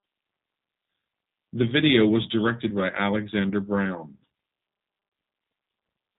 The video was directed by Alexander Brown.